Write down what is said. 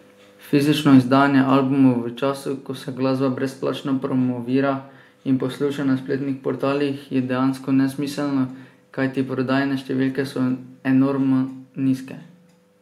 Fizično izdajanje albumov v času, ko se glasba brezplačno promovira in posluša na spletnih portalih, je dejansko nesmiselno, kajti prodajne številke so enormno nizke!